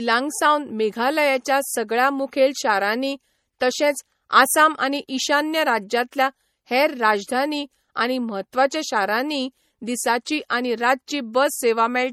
शिलांगसावन मेघालयाच्या सगळ्या मुखेल शारांनी तशेंच आसाम आनी ईशान्य राज्यांतल्या हेर राजधानी आनी म्हत्वाच्या शारांनीय दिसाची आनी रातची बस सेवा मेळटा.